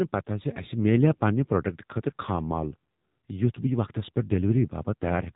پتہ ز اسہ میلیاہ پنٛنہ پروڑکٹہٕ خٲطرٕ خام مال یُتھ یہ وقتس پیٚٹھ ڈلیوری باپت تیار ہیکو